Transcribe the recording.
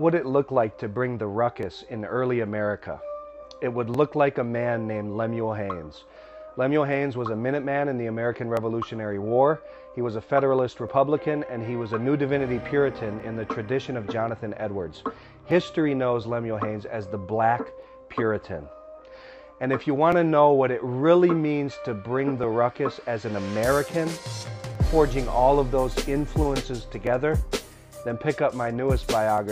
would it look like to bring the ruckus in early America? It would look like a man named Lemuel Haynes. Lemuel Haynes was a Minuteman in the American Revolutionary War. He was a Federalist Republican, and he was a New Divinity Puritan in the tradition of Jonathan Edwards. History knows Lemuel Haynes as the Black Puritan. And if you want to know what it really means to bring the ruckus as an American, forging all of those influences together, then pick up my newest biography